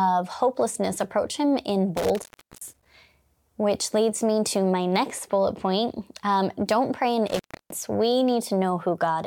of hopelessness, approach Him in Which leads me to my next bullet point. Um, don't pray in We need to know who God